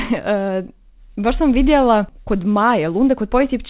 e, baš sam vidjela kod Maje Lunde, kod povijesti